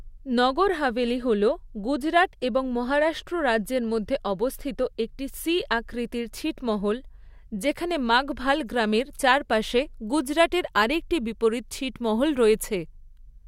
নগর হাভেলি হল গুজরাট এবং মহারাষ্ট্র রাজ্যের মধ্যে অবস্থিত একটি সি আকৃতির ছিটমহল, যেখানে মাঘভাল গ্রামের চারপাশে গুজরাটের আরেকটি বিপরীত ছিটমহল রয়েছে।